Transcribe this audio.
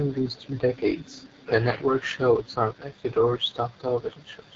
these two decades the network showed some of Ecuador's top television shows.